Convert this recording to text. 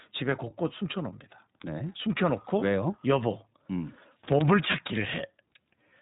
집에 곳곳 숨겨놓습니다. 네. 숨겨놓고 왜요? 여보 음. 보물찾기를 해.